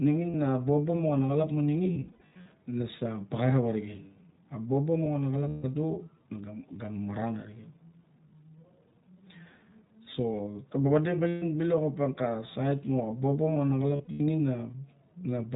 Ningen a na bobo moxa ma xalap ningin ne sa kagarap a rixen. A bobo mexa na xalap kado na ga na ga mama ran a rixen. So taba vade baling bilokopa ka sait moxa bobo moxa naxalap nixin na, na